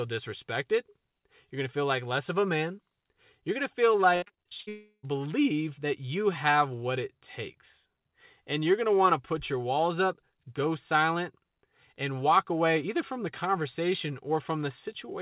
disrespected. You're going to feel like less of a man. You're going to feel like she believe that you have what it takes. And you're going to want to put your walls up, go silent, and walk away either from the conversation or from the situation